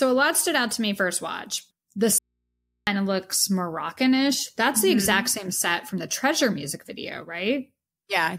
So a lot stood out to me first watch. The kind of looks Moroccan ish, that's mm-hmm. the exact same set from the Treasure music video, right? Yeah, I